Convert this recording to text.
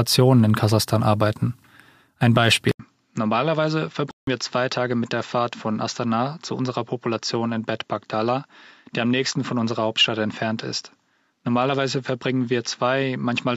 Populationen in Kasachstan arbeiten. Ein Beispiel. Normalerweise verbringen wir zwei Tage mit der Fahrt von Astana zu unserer Population in Bet Bagdala, die am nächsten von unserer Hauptstadt entfernt ist. Normalerweise verbringen wir zwei, manchmal